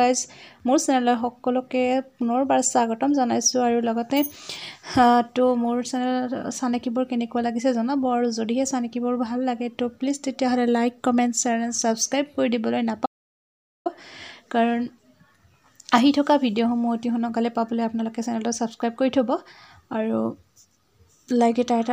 guys মোৰ চেনেললৈ সকলোকে পুনৰবাৰ স্বাগতম জনাইছোঁ আৰু লগতে তো মোৰ চেনেল চানেকিবোৰ কেনেকুৱা লাগিছে জনাব আৰু যদিহে চানেকিবোৰ ভাল লাগে তো প্লিজ তেতিয়াহ'লে লাইক কমেণ্ট চেনেল ছাবস্ক্ৰাইব কৰি দিবলৈ নাপাহৰিব কাৰণ আহি থকা ভিডিঅ'সমূহ অতি সোনকালে পাবলৈ আপোনালোকে চেনেলটো ছাবস্ক্ৰাইব কৰি থ'ব আৰু লাইক এটা এটা